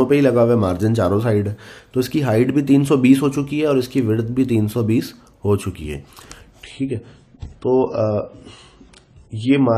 पे ही लगा हुआ है मार्जिन चारों साइड है तो इसकी हाइट भी बीस हो चुकी है और इसकी विर्थ भी बीस हो चुकी है ठीक है तो आ, ये